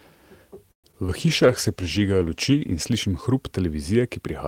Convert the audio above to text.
V hišah se prižigajo luči in slišim hrup televizije, ki prihaja